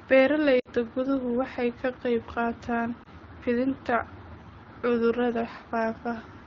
Beeralayda guduhu waxay ka qayb qaataan fidinta cudurrada faafa.